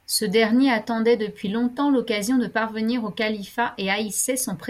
Ce dernier attendait depuis longtemps l'occasion de parvenir au califat et haïssait son